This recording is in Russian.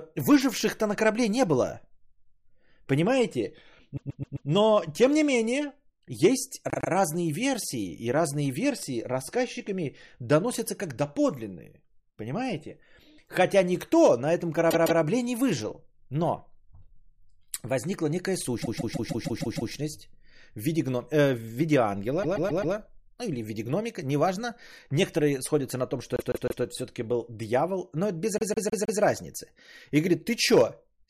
выживших-то на корабле не было. Понимаете? Но, тем не менее, есть разные версии, и разные версии рассказчиками доносятся как доподлинные. Понимаете? Хотя никто на этом корабле не выжил. Но возникла некая сущность в виде, гном, э, в виде ангела, ну или в виде гномика, неважно. Некоторые сходятся на том, что это все-таки был дьявол, но это без разницы. И говорит, ты че,